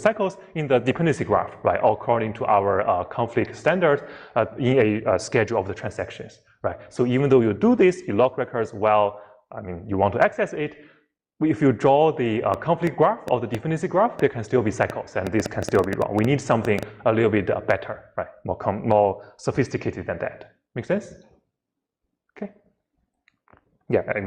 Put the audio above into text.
cycles in the dependency graph, right? According to our uh, conflict standard uh, in a uh, schedule of the transactions, right? So even though you do this, you lock records while I mean you want to access it, if you draw the uh, conflict graph or the dependency graph, there can still be cycles, and this can still be wrong. We need something a little bit uh, better, right? More more sophisticated than that. Make sense? Okay. Yeah, I